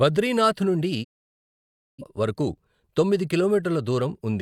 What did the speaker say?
బద్రీనాథ్ నుండి వరకు తొమ్మిది కిలోమీటర్ల దూరం ఉంది.